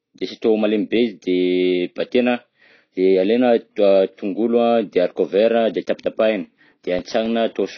de sy atao malemy be izy de batena, de alena to- a tongolo an, de haricot vert an, de tapatapahina de antsanina atao